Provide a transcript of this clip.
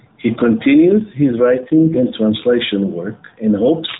He continues his writing and translation work and hopes